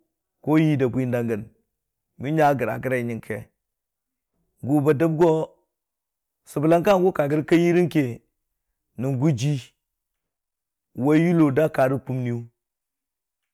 wa yiir da bwiyəng da gən, bən nya graa grai nyəng ke gʊ bə dəb go səblang ka hangʊ a graa grai da yiirəni, ker nən gʊji wa yulo da karə kʊmniyʊ